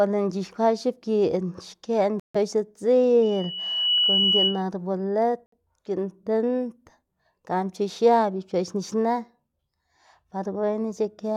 o lëꞌná c̲h̲uxkwaꞌ x̱ubgiꞌn xkeꞌná pchoꞌx lo dzil xgu giꞌn arbolit, giꞌn tind gana pchoꞌx x̱ab y pchoꞌx nisnë par wen ic̲h̲ikëwu.